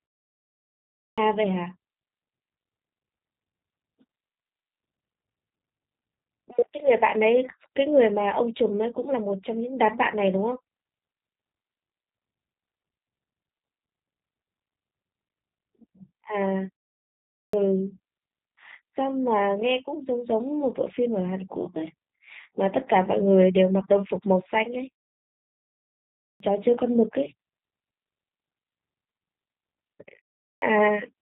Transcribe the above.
à vậy hả? Ừ, Cái người bạn đấy, cái người mà ông trùm ấy cũng là một trong những đám bạn này đúng không? À, ừ. Sao mà nghe cũng giống giống một bộ phim ở Hàn Quốc ấy. Mà tất cả mọi người đều mặc đồng phục màu xanh ấy. Chó chơi con mực ấy. À,